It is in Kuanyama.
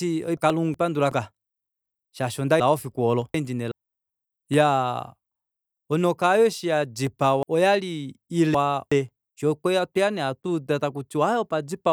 ohaipandula kalunga shaashi ondali ndina elao fiku oolo iyaa onoka aayo eshi yadipawa oyali ile fyee otweya nee twauda takutiwa aaye opadiwapa